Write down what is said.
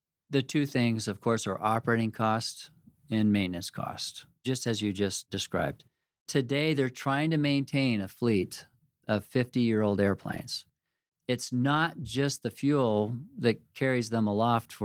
The two things, of course, are operating costs and maintenance costs, just as you just described. Today, they're trying to maintain a fleet of 50 year old airplanes. It's not just the fuel that carries them aloft